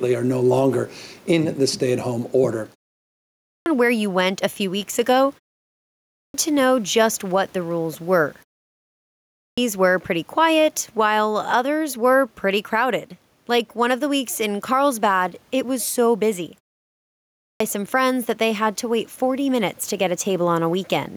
are no longer in the stay at home order. on where you went a few weeks ago, to know just what the rules were. cities were pretty quiet, while others were pretty crowded. Like one of the weeks in Carlsbad, it was so busy. by some friends that they had to wait 40 minutes to get a table on a weekend.